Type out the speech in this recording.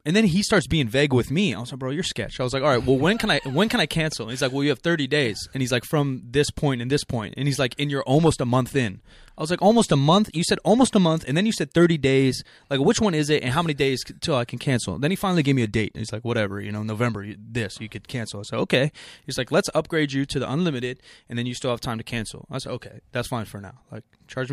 and then he starts being vague with me. I was like, bro, you're sketch. I was like, all right, well, when can I when can I cancel? And he's like, well, you have thirty days, and he's like, from this point and this point, and he's like, and you're almost a month in. I was like, almost a month. You said almost a month, and then you said thirty days. Like, which one is it, and how many days till I can cancel? And then he finally gave me a date. And he's like, whatever, you know, November, this you could cancel. I said, okay okay. He's like, let's upgrade you to the unlimited, and then you still have time to cancel. I said, okay, that's fine for now. Like, charge